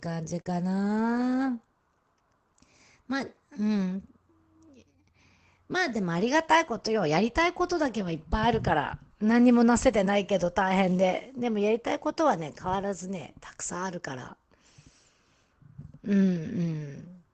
感じかな。まあ、うん。まあでもありがたいことよ。やりたいことだけはいっぱいあるから。何にもなせてないけど大変で。でもやりたいことはね、変わらずね、たくさんあるから。うんうん